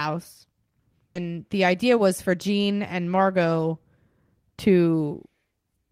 house, then the idea was for Gene and Margot to